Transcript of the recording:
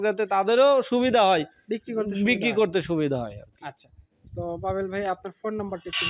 যাতে তাদেরও সুবিধা হয় বিক্রি করতে বিক্রি করতে সুবিধা হয় আচ্ছা তো পাবেল ভাই আপনার ফোন নাম্বারটা একটু